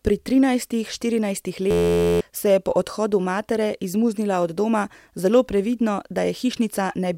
pri trinajstih, štirinajstih se je po odhodu matere izmuznila od doma, zelo previdno, da je hišnica ne